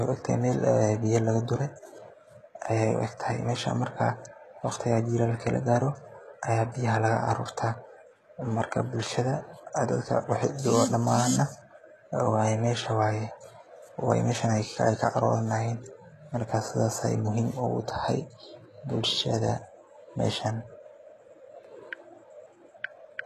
ayaa la isticmaalaya, marka bulshada damaan meeshan ayaay ka arooranauaan, saas ayeey muhiim oogu tahay bulshada meeshan.